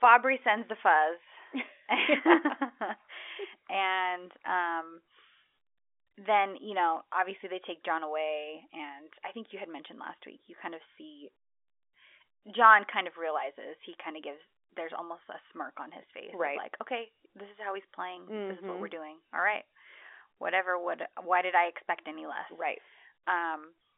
Fabri sends the fuzz, and um, then you know obviously they take John away, and I think you had mentioned last week you kind of see John kind of realizes he kind of gives there's almost a smirk on his face, right? Like okay, this is how he's playing. Mm-hmm. This is what we're mm-hmm. doing. All right, whatever. What? why did I expect any less? Right. Um,